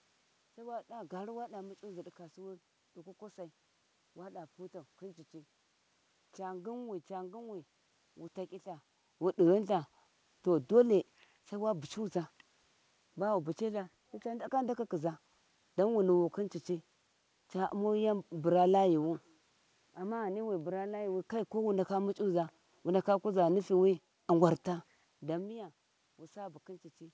sai wa dava gari wada muc`uzid kasuwai di kukkusai wada buta khin cicci ca nginwi ca njinwi eu takyilha dguulha to dole sai wa bucuza bawa bucilha to sai ca ndaka kiza da wu nuwu khi cicci ca ummu yau bura layi wu amma ghani wi bura layuwi kowu ndaka muc`uza sai wu kuzi layu a gwarta dan miya dau wusabu khi cicci